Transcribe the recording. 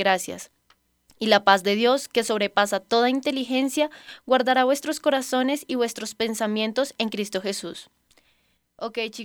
gracias. Y la paz de Dios, que sobrepasa toda inteligencia, guardará vuestros corazones y vuestros pensamientos en Cristo Jesús. Ok,